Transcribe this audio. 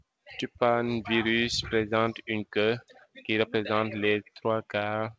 Tupanvirus présente une queue qui représente les trois quarts